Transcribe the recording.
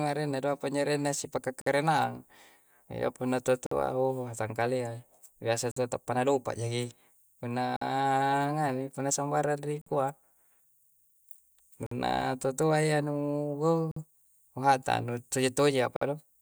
anua arenna do, apanjosse arenna? Sipakkare-karenaang. Iyapunna tutoa, oowh hatang kalea, biasa taua tappa na dopa' jaki punna nganui, punna sambarang rikua. Punna tutoa yya nu booh nu hatang, nuttoje'-toje'a pah